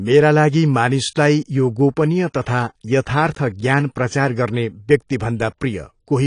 मेरा लागि मानिसलाई यो गोपनीय तथा यथार्थ ज्ञान प्रचार गर्ने व्यक्तिभन्दा प्रिय कोही